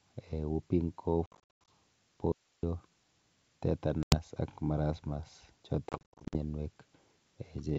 um whooping caugh [polio, tetanus ak marasmus, chotok ko mienwek um